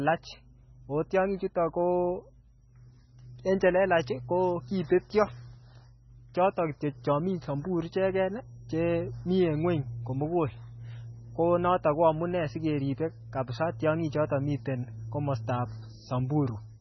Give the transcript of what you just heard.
lelach. Ako tiongik chuton ko en che lelach, ko kibetyo. Choton kityo chomii Samburu icheken, che mii en ng'uny komugul. Ko notok ko amunee sikeribe kabisaa tiongik choton miten komastab Samburu